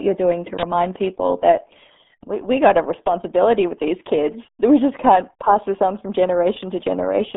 you're doing to remind people that we, we got a responsibility with these kids. We just can't pass this on from generation to generation.